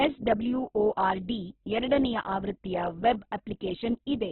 SWORD. ಎರಡನೆಯ ಆವೃತ್ತಿಯ web application ಇದೆ.